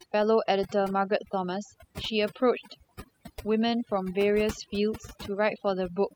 fellow editor Margaret Thomas she approached women from various fields to write for the book